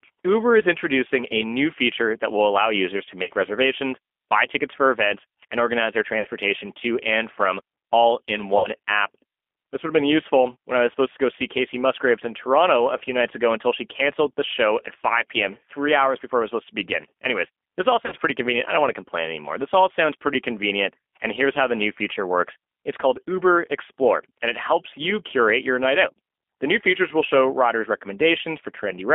Uber is introducing a new feature that will allow users to make reservations, buy tickets for events, and organize their transportation to and from all in one app. This would have been useful when I was supposed to go see Kacey Musgraves in Toronto a few nights ago until she canceled the show at 5 p.m., three hours before it was supposed to begin. Anyways, this all sounds pretty convenient. I don't want to complain anymore. This all sounds pretty convenient. And here's how the new feature works it's called Uber Explore, and it helps you curate your night out. The new features will show riders recommendations for trendy